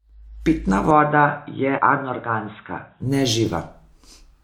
Pitna voda je anorganska, neživa.